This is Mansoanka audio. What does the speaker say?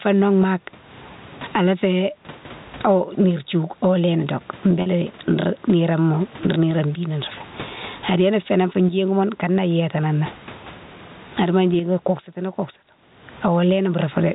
nommake ala fé o nire thiouke o awo léni doke bélé nro, niroma nro nirone bine fou fé. Adéne fénan fo djihimounne kane na yétani adimo djihi kousitini kousitini awo léni boure fou